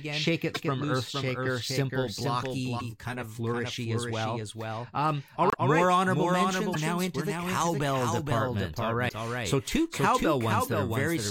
again, Shake It from Earthshaker, simple, blocky, of kind of flourishy as well. Um, all more honorable mentions. now into the cowbell department. All right, so two cowbell ones that are very